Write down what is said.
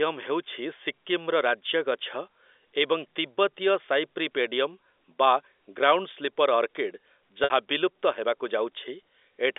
ହେଉଛି ସିକ୍କିମ୍‌ର ରାଜ୍ୟ ଗଛ, ଏବଂ 'ତିବ୍ଦତୀୟ ସାଇପ୍ରିପେଡିୟମ୍' ବା 'ଗ୍ରାଉଣ୍ଡ ସ୍ଲିପର୍ ଅର୍କିଡ୍', ଯାହା ବିଲୁପ୍ତ ହେବାକୁ ଯାଉଛି,